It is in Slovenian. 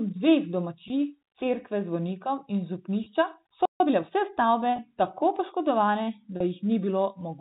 dveh domačij, cerkve z zvonikom in župnišča so bile vse stavbe tako poškodovane, da jih ni bilo